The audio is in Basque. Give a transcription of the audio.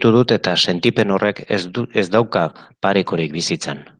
dut, eta sentipen horrek ez dauka parekorik bizitzan.